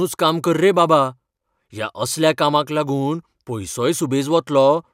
काम कर रे बाबा. ह्या असल्या कामाक लागून पयसोय सुबेज वतलो